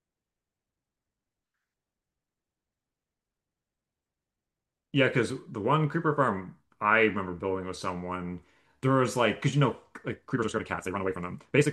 Yeah, because the one creeper farm I remember building with someone, there was like because you know like creepers are scared of cats, they run away from them. Basically,